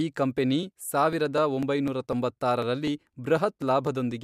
ಈ ಕಂಪನಿ ಸಾವಿರದ ಒಂಬೈನೂರ ತೊಂಬತ್ತಾರರಲ್ಲಿ ಬೃಹತ್ ಲಾಭದೊಂದಿಗೆ